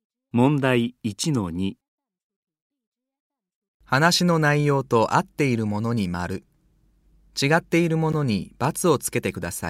問題1-2話の内容と合っているものに丸、違っているものに×をつけてくださ